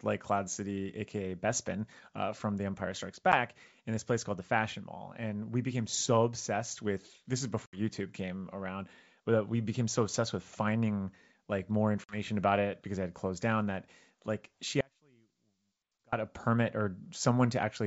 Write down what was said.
like cloud city aka bespin uh, from the empire strikes back in this place called the fashion mall and we became so obsessed with this is before youtube came around but we became so obsessed with finding like more information about it because it had closed down that like she got a permit or someone to actually